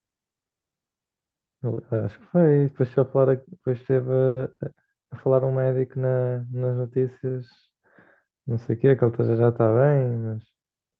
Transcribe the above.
Eu- Acho que foi. Depois, foi a falar, depois esteve a, a falar um médico na, nas notícias, não sei o quê, que ele tá- já está bem, mas.